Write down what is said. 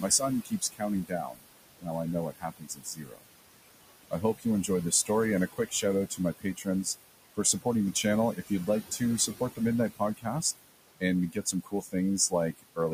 My Son Keeps Counting Down. Now I Know what Happens at Zero. I hope you enjoy this story and a quick shout out to my patrons for supporting the channel. If you'd like to support the Midnight Podcast and get some cool things like early